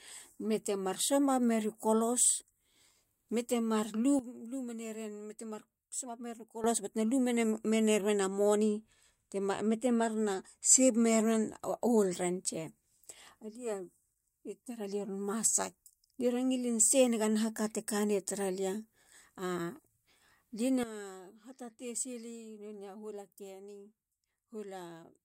metemar somap mriu kolos. mete mar lumenerien. mete mar somap meriu kolos bate lumeneruen a money. mete mar na save meruen a ol ren. tse. alie. i tar alie ron masak. lie ron ngilin share nega naha kate kane taralia. a. alie na hatate silia nonei a huol a keni. huol a